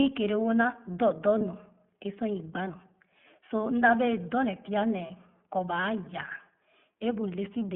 i kere wana dͻ dͻ nu é sor i gba nu so mda wεε dͻ ne pya nee kͻ ba yaa é bu lesi